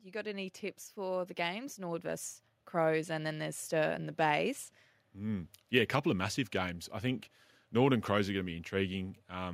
you got any tips for the games? Nord vs Crows, and then there's Sturt and the Bays. Mm. Yeah, a couple of massive games. I think Nord and Crows are going to be intriguing. Um,